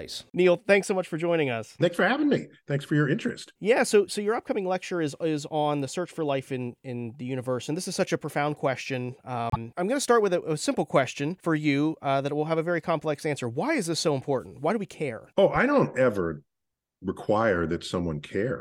place. Neil, thanks so much for joining us. Thanks for having me. Thanks for your interest. Yeah, so so your upcoming lecture is is on the search for life in in the universe, and this is such a profound question. Um, I'm going to start with a, a, simple question for you uh, that will have a very complex answer. Why is this so important? Why do we care? Oh, I don't ever require that someone care